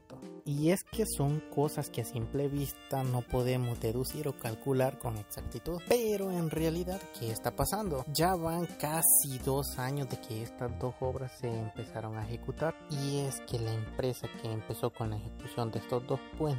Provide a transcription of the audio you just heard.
Y es que son cosas que a simple vista no podemos deducir o calcular con exactitud. Pero en realidad, ¿qué está pasando? Ya van casi dos años de que estas dos obras se empezaron a ejecutar. Y es que la empresa que empezó con la ejecución de estos dos